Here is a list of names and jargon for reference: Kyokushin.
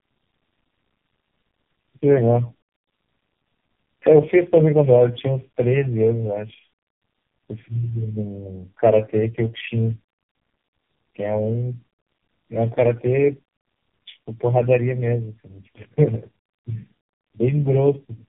que legal. É, Eu fiz também quando eu tinha uns 13 anos, acho. Eu fiz um karatê Kyokushin, que é um, é um karatê, tipo, porradaria mesmo, assim, tipo, bem grosso.